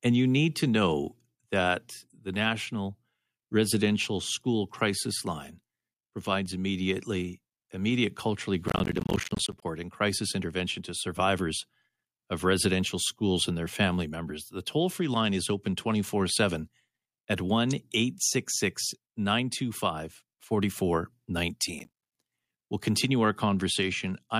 And you need to know that the National Residential School Crisis Line provides immediately immediate culturally grounded emotional support and crisis intervention to survivors of residential schools and their family members. The toll-free line is open 24/7 at 1-866-925-4419. We'll continue our conversation.